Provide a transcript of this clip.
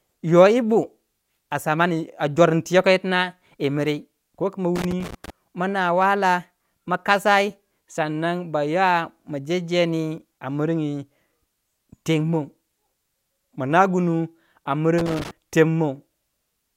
Yo yi bu a jorin ti yoko yitina yi miri koka ma wuni mana manawala makasaye san nan ba ywa ma je jendi a miringi tenmou ma na gundu a miringi teng moun